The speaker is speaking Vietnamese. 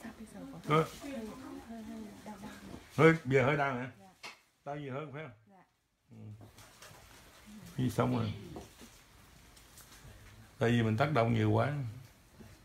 rồi bây giờ hơi đau hả dạ. đau nhiều hơn phải không dạ ừ. Như xong rồi tại vì mình tác động nhiều quá